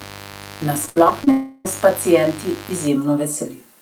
Nasploh s pacienti izjemno veseli!